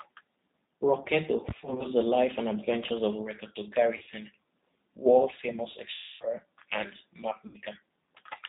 "Rocketo" follows the life and adventures of Rocketo Garrison, world-famous explorer and mapmaker.